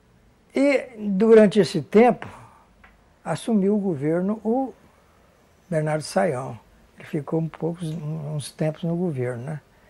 E durante esse tempo, assumiu o governo o Bernardo Saião. Ele ficou um poucos, uns tempos no governo, né?